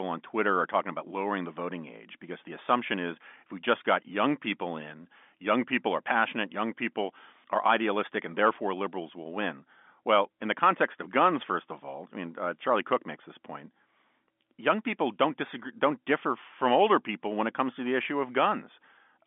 on Twitter are talking about lowering the voting age because the assumption is if we just got young people in, young people are passionate, young people are idealistic, and therefore liberals will win. Well, in the context of guns, first of all, I mean, uh, Charlie Cook makes this point. Young people don't disagree, don't differ from older people when it comes to the issue of guns.